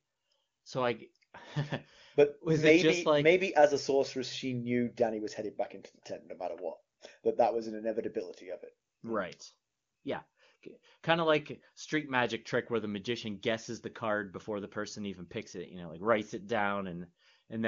So I, but was maybe, it just like maybe as a sorceress, she knew Dany was headed back into the tent no matter what. That that was an inevitability of it. Right. Yeah. Kind of like street magic trick where the magician guesses the card before the person even picks it. You know, like writes it down and and